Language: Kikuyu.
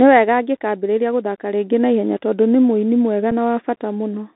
Nĩ wega angĩkambĩrĩria gũthaaka rĩngĩ na ihenya tondũ nĩ mũini mwega na wa bata mũno.'